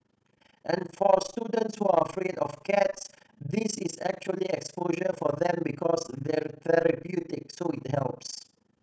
and for students who are afraid of cats this is actually exposure for them because they're therapeutic so it helps